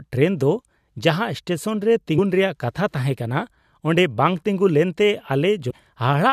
train ᱫᱚ ᱡᱟᱦᱟᱸ station ᱨᱮ ᱛᱤᱜᱩᱱ ᱨᱮᱭᱟᱜ ᱠᱟᱛᱷᱟ ᱛᱟᱦᱮᱸ ᱠᱟᱱᱟ ᱚᱸᱰᱮ ᱵᱟᱝ ᱛᱤᱸᱜᱩ ᱞᱮᱱᱛᱮ ᱟᱞᱮ ᱦᱟᱦᱟᱲᱟᱜ